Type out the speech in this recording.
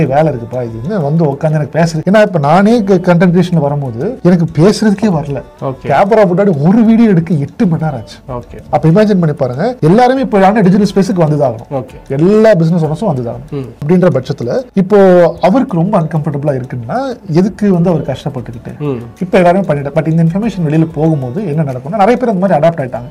வேலை இருக்குப்பா இது வந்து வந்து உட்காந்து எனக்கு பேசுறது ஏன்னா இப்போ நானே கண்டென்ட் கிரியேஷன் வரும்போது எனக்கு பேசுறதுக்கே வரல கேமரா முன்னாடி ஒரு வீடியோ எடுக்க எட்டு மணி நேரம் ஆச்சு ஓகே அப்போ இமேஜின் பண்ணி பாருங்க எல்லாருமே இப்போ ஆனால் டிஜிட்டல் ஸ்பேஸுக்கு வந்துதாகணும் எல்லா பிசினஸ் ஓனர்ஸும் வந்துதாகணும் hmm. அப்படின்ற பட்சத்தில் இப்போ அவருக்கு ரொம்ப அன்கம்ஃபர்டபுளாக இருக்குன்னா எதுக்கு வந்து அவர் கஷ்டப்பட்டுக்கிட்டு hmm. இப்போ எல்லாருமே பண்ணிட்டு பட் இந்த இன்ஃபர்மேஷன் வெளியில் போகும்போது என்ன நடக்கும்னா நிறைய பேர் அந்த மாதிரி அடாப்ட் ஆயிட்டாங்க